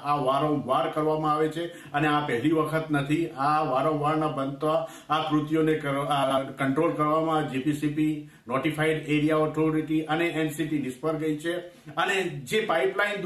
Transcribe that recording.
આ વારંવાર કરવામાં આવે છે અને આ પહેલી વખત નથી આ વારંવારના બનતા આ કૃતિઓને કંટ્રોલ કરવામાં જીપીસીપી નોટિફાઈડ એરિયા ઓથોરિટી અને એનસીટી નિષ્ફળ ગઈ છે અને જે પાઇપલાઇન